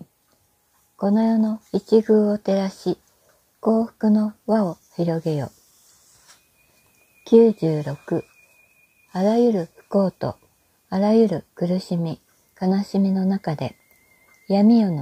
この世の一遇を照らし幸福の輪を広げよ96あらゆる不幸とあらゆる苦しみ悲しみの中で闇夜の